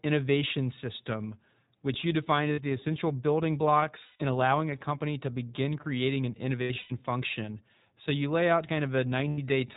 innovation system, which you define as the essential building blocks in allowing a company to begin creating an innovation function. So you lay out kind of a 90 day